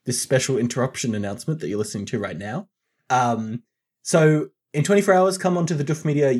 this special interruption announcement that you're listening to right now. Um, so in 24 hours, come onto the Doof Media